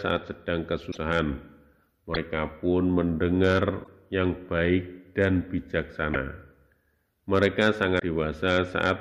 saat sedang kesusahan. Mereka pun mendengar yang baik dan bijaksana. Mereka sangat dewasa saat